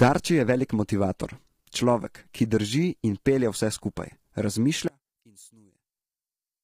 Darči je velik motivator, človek, ki drži in pelje vse skupaj, razmišlja in snuje.